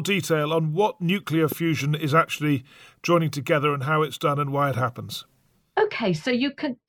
detail on what nuclear fusion is actually joining together and how it's done and why it happens. Okay, so you can